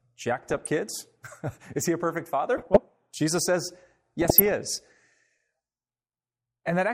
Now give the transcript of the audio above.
jacked up kids? is he a perfect father? Well, Jesus says, yes, he is. And that